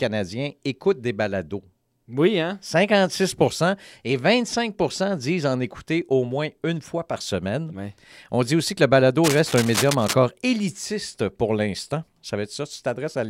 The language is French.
canadiens écoutent des balados oui, hein? 56 et 25 disent en écouter au moins une fois par semaine. On dit aussi que le balado reste un médium encore élitiste pour l'instant. Ça veut tu ça? Tu t'adresses à